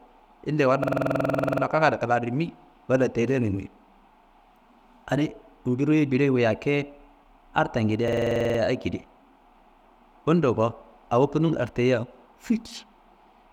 ille walla kakadu kla- n rimi walla tele n rimi adi mbiriyi jilingu yakku ye hartangidea ye, bundo ko awo kunun hartayiya ficci,